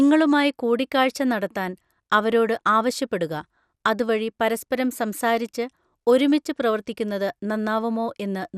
നിങ്ങളുമായി കൂടിക്കാഴ്ച നടത്താൻ അവരോട് ആവശ്യപ്പെടുക, അതുവഴി പരസ്പരം സംസാരിച്ച് ഒരുമിച്ച് പ്രവർത്തിക്കുന്നത് നന്നാവുമോ എന്ന്